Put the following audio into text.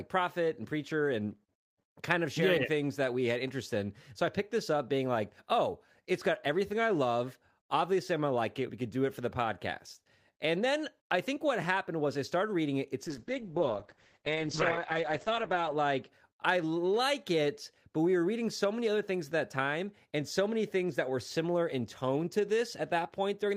Prophet and Preacher and kind of sharing yeah, yeah. things that we had interest in. So I picked this up being like, oh, it's got everything I love. Obviously, I'm going to like it. We could do it for the podcast. And then I think what happened was I started reading it. It's this big book. And so right. I, I, thought about like, I like it, but we were reading so many other things at that time and so many things that were similar in tone to this at that point during